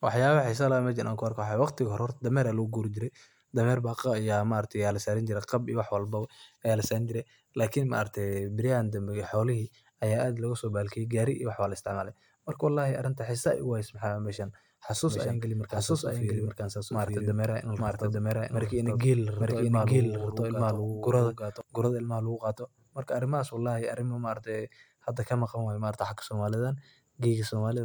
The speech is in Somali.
Waxyabaha xisaha leh oo meshan an ku arko waxa kamid ah, horta waqtigi hore dameer aa lagu guri jire gab iyo wax walba ayaa lasaran jire, lakin baryahan danbe xolihi ayaa aad loga sotage gari iyo wax baa laisticmala, marka walahi arinta xisaha igu heysa mesha mxa waye xisa ayan gali markan sas u firiyo, marka dameraha ini lararto ,mise gel ini lararto oo cilmaha gurada lagu gato marka arimahas maarki waa arimo kamaqan haga somalida, gela somalida